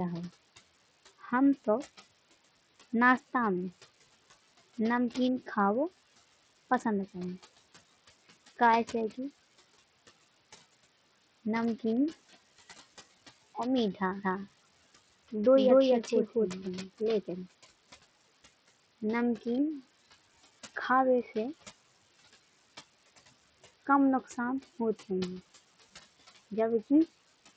हारो हम तो नाश्ता में नमकीन खाबो पसंद करे है। कहे से कि नमकीन और मीठा दुई अच्छे होत हैंगे। लेकिन नमकीन खावे से कम नुकसान होत हैंगे। जबकि